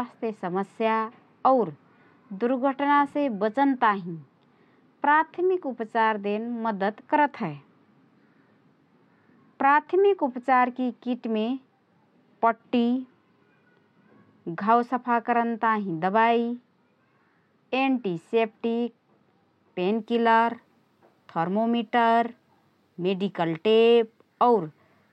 स्वास्थ्य समस्या और दुर्घटनासे बचन ताहिँ प्राथमिक उपचार देन मद्दत करतहए । प्राथमिक उपचारकी किटमे पट्टी, घाव सफा करन ताहिँ दबाई, antiseptic, painkiller, thermometer, medical tape और